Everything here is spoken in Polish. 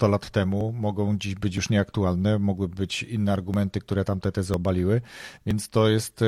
lat temu mogą dziś być już nieaktualne, mogły być inne argumenty, które tamte tezy obaliły, więc to jest